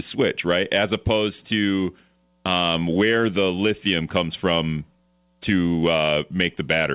switch, right? As opposed to um, where the lithium comes from to uh, make the batteries,